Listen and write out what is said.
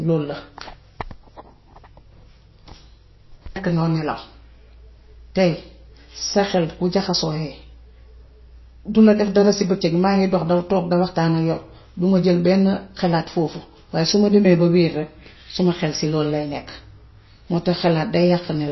lool la. Aka moo am nelaw. Tay sa xel, bu jaxasoohee du la def dara si bëccëg, maa ngi toog da waxtaan ak yaw, duma jël benn xalaat foofu waaye su ma demee ba wéet rekk sama xel si lool lay nekk. Moo tax xalaat day yàq nelaw.